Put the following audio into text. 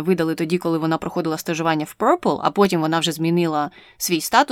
видали тоді, коли вона проходила стажування в Purple, а потім вона вже змінила свій статус